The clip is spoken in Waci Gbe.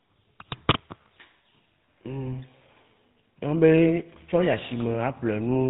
wó be le asi me aƒle nuwo,